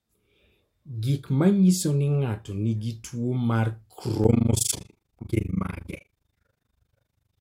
Gik manyiso ni ng'ato nigi tuwo mar kromosom gin mage?